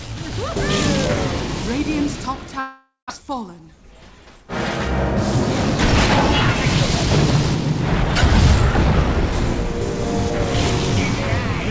fallen.